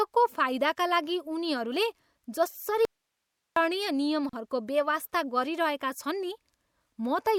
फाइदाका लागि उनीहरूले जसरी वातावरणीय नियमहरूको बेवास्ता गरिरहेका छन् नि, म त